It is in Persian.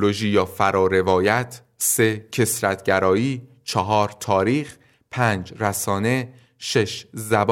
یا فراروایت سه کسرتگرایی چهار تاریخ پنج رسانه شش زبان